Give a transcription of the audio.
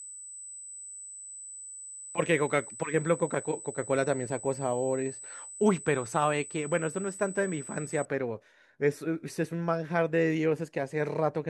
Porque Coca, por ejemplo, Coca, Coca-Cola también sacó sabores. Uy, pero sabe que, bueno, esto no es tanto de mi infancia, pero es, es un manjar de dioses que hace rato que